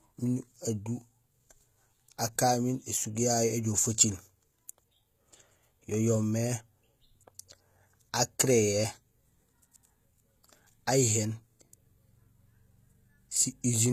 miin aju akaan miin ésuk yayu éjoow faciil yo yoomé a créé, ayihéén si usine